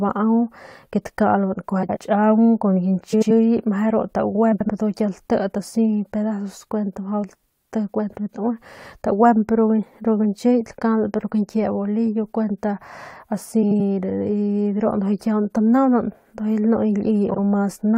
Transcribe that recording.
bau ke takalban kun tchaung kun gañchiy meje ru kiau taguemp latit asi pedazos bajau kuent taui taguemp ru gañchiy lakalp ru bolillo kuent asi de ru ndujuy kiauguan tanaunang ndujuy lanu liye mas